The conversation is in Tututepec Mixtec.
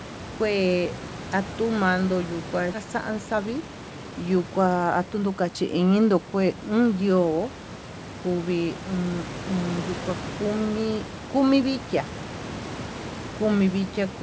kue atumando yukachia kaxanxavi yuu kua atunuka chinde kue uun yo'ó kuvii o'on o'on yuka komi komi vikia komi vikia